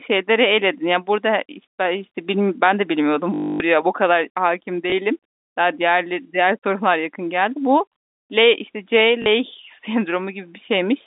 şeyleri eledin. Yani burada işte, ben işte bilmi- ben de bilmiyordum soruya. Bu kadar hakim değilim. Daha diğer diğer sorular yakın geldi. Bu L işte C Leigh sendromu gibi bir şeymiş.